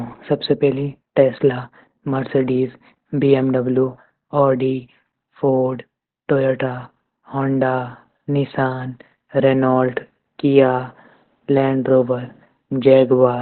सबसे पैली Tesla, Mercedes, BMW, Audi, Ford, Toyota, Honda, Nissan, Renault, Kia, Land Rover, Jaguar,